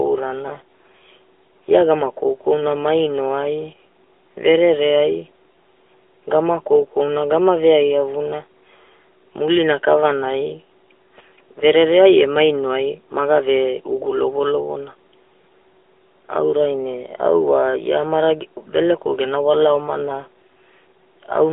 koukourana. Ia gama koukouna maino ai, verere ai gama koukouna, gama veai avuna, mulina kavanai verere ai e maino ai maga ve ugu lovolovona. Aurai ne, au wa ia amara Velekou gena wala omana,